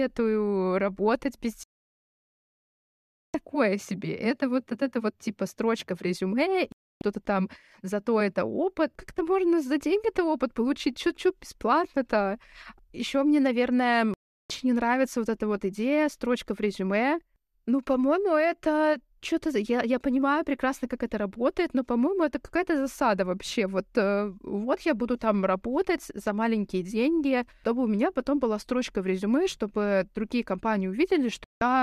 советую работать без такое себе. Это вот, вот это вот типа строчка в резюме или что-то там, зато это опыт. Как-то можно за деньги-то опыт получить чуть-чуть бесплатно-то. Еще мне, наверное, очень не нравится вот эта вот идея, строчка в резюме. Ну, по-моему, это что-то я, я понимаю прекрасно, как это работает, но, по-моему, это какая-то засада вообще. Вот, э, вот я буду там работать за маленькие деньги, чтобы у меня потом была строчка в резюме, чтобы другие компании увидели, что я,